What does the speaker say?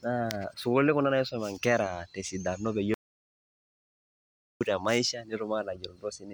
Sukuuluni kuna naisoma nkera te sidano peyie te maisha netum atayioloito naa